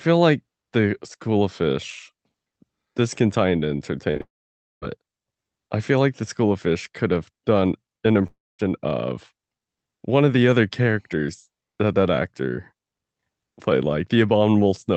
feel like the school of fish this can tie into entertainment i feel like the school of fish could have done an impression of one of the other characters that that actor play like the abominable